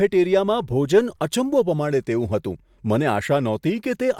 કેફેટેરિયામાં ભોજન અચંબો પમાડે તેવું હતું, મને આશા નહોતી કે તે